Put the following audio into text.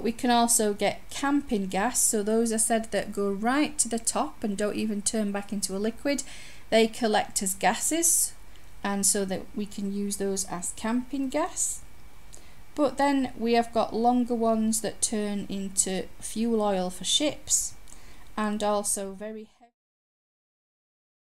we can also get camping gas, so those are said that go right to the top and don't even turn back into a liquid. They collect as gases, and so that we can use those as camping gas. But then we have got longer ones that turn into fuel oil for ships, and also very heavy ones, long ones at the